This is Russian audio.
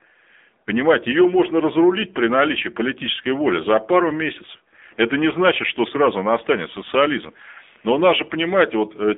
Понимаете, ее можно разрулить при наличии политической воли за пару месяцев. Это не значит, что сразу настанет социализм. Но у нас же, понимаете, вот э,